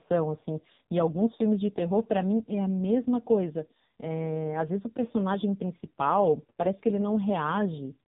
assim. E alguns filmes de terror, pra mim, é a mesma coisa. É, às vezes o personagem principal parece que ele não reage,